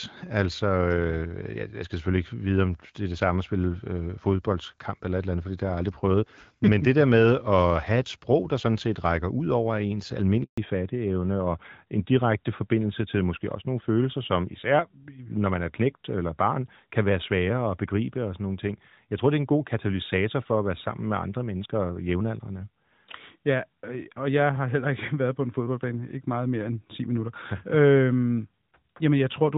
Altså, øh, jeg skal selvfølgelig ikke vide, om det er det samme at spille øh, fodboldskamp eller et eller andet, fordi det har jeg aldrig prøvet. Men det der med at have et sprog, der sådan set rækker ud over ens almindelige fatteevne, og en direkte forbindelse til måske også nogle følelser, som især når man er knægt eller barn, kan være svære at begribe og sådan nogle ting. Jeg tror, det er en god katalysator for at være sammen med andre mennesker og jævnaldrende. Ja, øh, og jeg har heller ikke været på en fodboldbane. Ikke meget mere end 10 minutter. øhm, Jamen, jeg tror, du